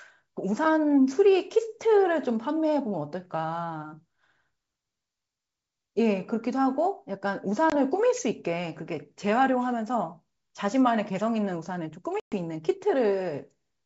그 우산 수리 키트를 좀 판매해보면 어떨까. 예, 그렇기도 하고, 약간 우산을 꾸밀 수 있게, 그게 재활용하면서 자신만의 개성 있는 우산을 좀 꾸밀 있는 키트를